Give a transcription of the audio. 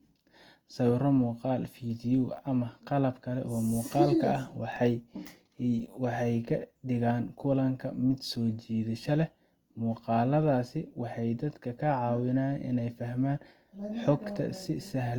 Sawirro, muuqaalada fiidiyowga, ama qalabka kale ee muuqaalka ah waxay ka dhigaan kulanka mid soo jiidasho leh. Muuqaaladaasi waxay dadka ka caawiyaan inay fahmaan xogta si sahlan,